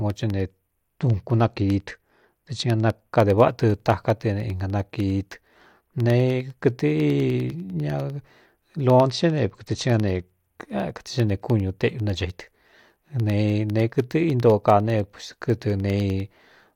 ko chɨ ne dun kunákií tɨ te i ña nakadē váꞌa tɨ taká tɨnganakií tɨ ne ktɨ ña lóo tē xá nekɨ kɨɨ a ne kúñū teꞌunaca i tɨ ne ne kɨtɨ íntoo kaa neékɨtɨ nee